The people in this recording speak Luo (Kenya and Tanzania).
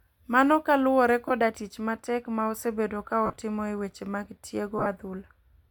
mano kaluwore koda tich matek ma osebedo ka otimo e weche mag tiego adhula.